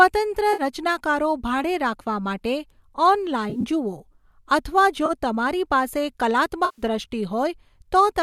સ્વતંત્ર રચનાકારો ભાડે રાખવા માટે ઓનલાઇન જુઓ અથવા જો તમારી પાસે કલાત્મક દ્રષ્ટિ હોય તો